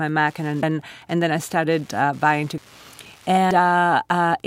my Mac, and, and then and then I started uh, buying to and uh, uh,